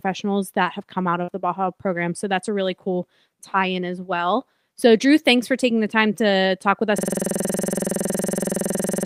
professionals that have come out of the Baja program. So that's a really cool tie-in as well. So Drew, thanks for taking the time to talk with us I